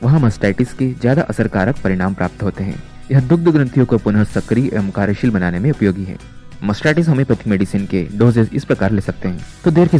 वहां मस्टाइटिस के ज्यादा असरकारक परिणाम प्राप्त होते हैं यह दुग्ध ग्रंथियों को पुनः सक्रिय एवं कार्यशील बनाने में उपयोगी है मस्टाइटिस होम्योपैथी मेडिसिन के डोजेज इस प्रकार ले सकते हैं तो देर किस